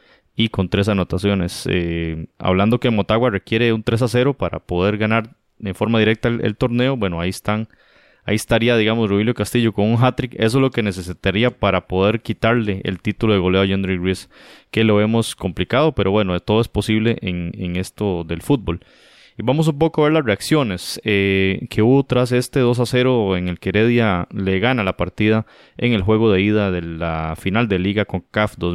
y con tres anotaciones. Eh, hablando que Motagua requiere un 3 a 0 para poder ganar en forma directa el, torneo, bueno, ahí están. Ahí estaría, digamos, Rubilio Castillo con un hat-trick. Eso es lo que necesitaría para poder quitarle el título de goleo a Jendry Ruiz, que lo vemos complicado, pero bueno, todo es posible en, esto del fútbol. Y vamos un poco a ver las reacciones eh, que hubo tras este 2 a 0 en el que Heredia le gana la partida en el juego de ida de la final de Liga con CAF